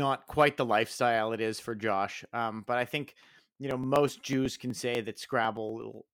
not quite the lifestyle it is for Josh. Um, but I think you know, most Jews can say that Scrabble